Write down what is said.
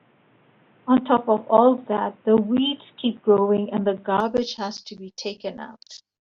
On top of all that, the weeds keep growing and the garbage has to be taken out.